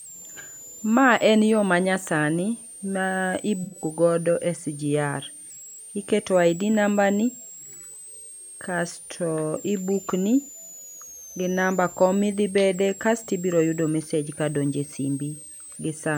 Ma en yoo manyasani ma i book godo SGR. Iketo ID namba ni kasto i book ni ginamba kom midhi bede, kas to ibiro yudo message kadonjo e simbi gi sami.